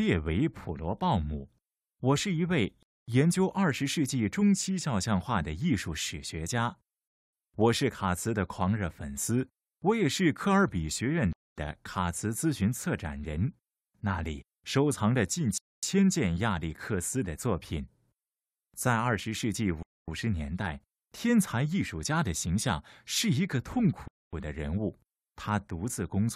列维·普罗鲍姆，我是一位研究二十世纪中期肖像画的艺术史学家。我是卡茨的狂热粉丝。我也是科尔比学院的卡茨咨询策展人，那里收藏着近千件亚历克斯的作品。在二十世纪五十年代，天才艺术家的形象是一个痛苦的人物。他独自工